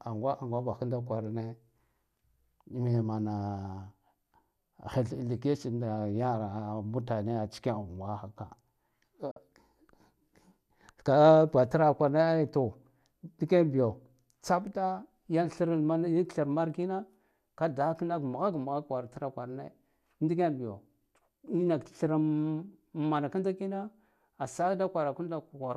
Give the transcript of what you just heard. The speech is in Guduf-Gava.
angwa angwa bakhkanda kwarane heam health education mutane acikin angwa haka ka batraha kwarane to ndiken tsabta yan thranmanya thar mar kina ka dakan da maghak mgha kwaratra kwarane ndiken biyo enak thrama manakanda a sada “kwara kanda kwara